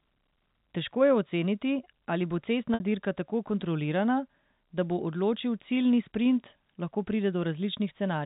Težko je oceniti, ali bo cestna dirka tako kontrolirana, da bo odločil ciljni sprint, lahko pride do različnih scenarijev.